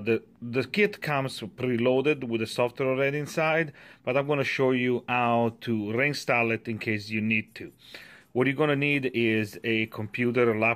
the the kit comes preloaded with the software already inside but I'm going to show you how to reinstall it in case you need to. What you're gonna need is a computer, a